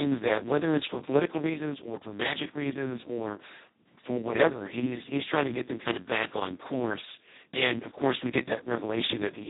that whether it's for political reasons or for magic reasons or for whatever he's he's trying to get them kind of back on course and of course we get that revelation at the